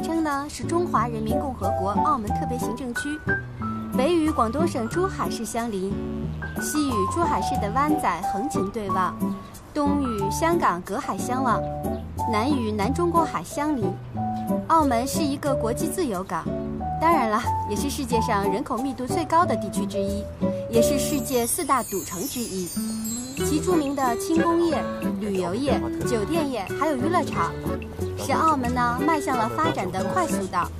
称呢是中华人民共和国澳门特别行政区，北与广东省珠海市相邻，西与珠海市的湾仔横琴对望，东与香港隔海相望，南与南中国海相邻。澳门是一个国际自由港，当然了，也是世界上人口密度最高的地区之一，也是世界四大赌城之一。其著名的轻工业、旅游业、酒店业还有娱乐场。使澳门呢迈向了发展的快速道。